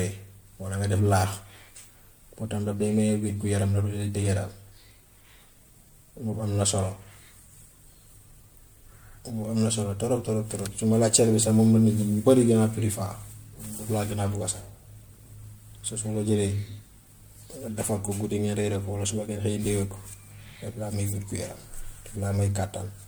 walla nga def laax boobu tam daf dee maye wér-gu-yaram daf la di dëgëral boobu am na solo. Boobu am na solo trop trop trop su ma la cere bi sax moom la nit ñi ñu bari gën a prefer, moom rek laa gën a bugga sax. Su su ma ko jëlee defar ko guddi nii reeree ko walla suba ngeen xëy ndewó ko daf laa may wér-gu-yaram, daf laa may kattan,